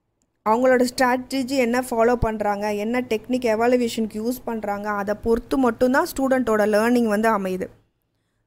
அவங்களோட ஸ்ட்ராட்டஜி என்ன ஃபாலோ பண்ணுறாங்க என்ன டெக்னிக் எவாலுவேஷனுக்கு யூஸ் பண்ணுறாங்க அதை பொறுத்து மட்டும்தான் ஸ்டூடெண்ட்டோட லேர்னிங் வந்து அமையுது